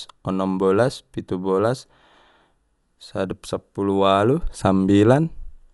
onombolas pitubolas sapuluwalu sambilan